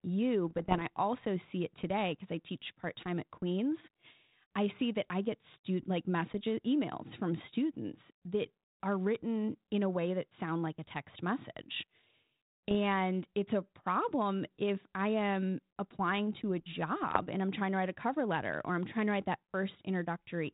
you, but then I also see it today because I teach part time at Queens. I see that I get student like messages, emails from students that are written in a way that sound like a text message. And it's a problem if I am applying to a job and I'm trying to write a cover letter or I'm trying to write that first introductory